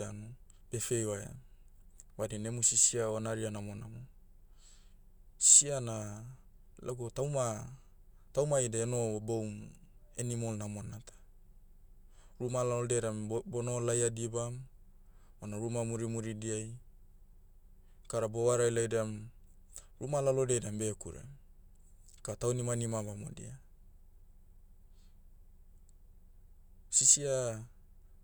danu, beh feivaiam. Badina emu sisia onaria namonamom. Sia na, laugau tauma- tauma ida enoho boum, animal namona ta. Ruma lalodia dan bo- bonoho laia dibam, bona ruma murimuridiai. Kara bovareai laidiam, ruma lalodiai dan behekurem. Ka taunimanima bamodia. Sisia,